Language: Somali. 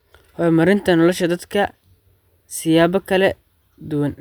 horumarinta nolosha dadka siyaabo kala duwan.